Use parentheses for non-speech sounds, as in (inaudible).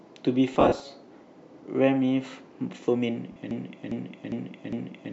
Tubifast (unintelligible) and